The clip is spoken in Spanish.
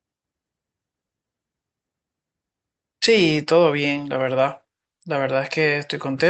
Sí, todo bien, la verdad. La verdad es que estoy contento.